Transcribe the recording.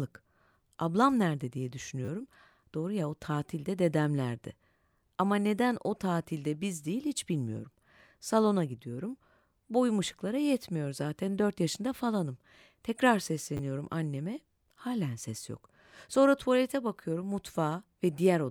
Ablam nerede diye düşünüyorum. Doğru ya o tatilde dedemlerdi. Ama neden o tatilde biz değil hiç bilmiyorum. Salona gidiyorum. Boyum ışıklara yetmiyor zaten. Dört yaşında falanım. Tekrar sesleniyorum anneme. Halen ses yok. Sonra tuvalete bakıyorum mutfağa ve diğer